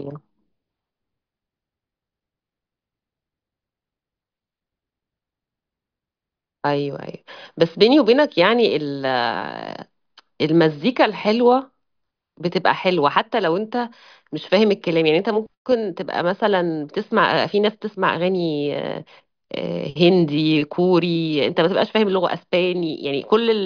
ايوه ايوه بس بيني وبينك يعني ال- المزيكا الحلوه بتبقى حلوه حتى لو انت مش فاهم الكلام يعني انت ممكن تبقى مثلا بتسمع في ناس بتسمع اغاني آه، آه، هندي كوري انت ما تبقاش فاهم اللغه اسباني يعني كل